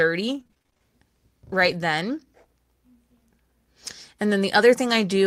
8:30 right then. And then the other thing I do